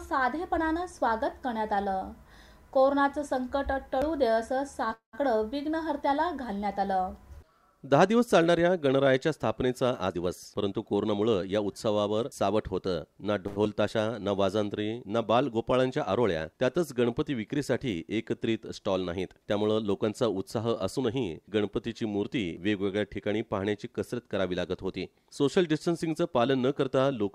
साधेपणानं स्वागत करण्यात आलं कोरोनाचं संकट टळू दे असं साकडं विघ्नहर्त्याला घालण्यात आलं दहा दिवस चालणाऱ्या गणरायाच्या स्थापनेचा आज दिवस परंतु कोरोनामुळं या उत्सवावर सावट होतं ना ढोल ताशा ना वाजांत्री ना बाल गोपाळांच्या आरोळ्या त्यातच गणपती विक्रीसाठी एकत्रित स्टॉल नाहीत त्यामुळं लोकांचा उत्साह असूनही गणपतीची मूर्ती वेगवेगळ्या ठिकाणी पाहण्याची कसरत करावी लागत होती सोशल डिस्टन्सिंगचं पालन न करता लोक